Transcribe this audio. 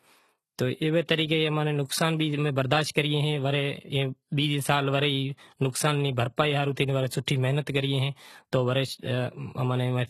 تے ماں گزارو تھے محنت کری ریو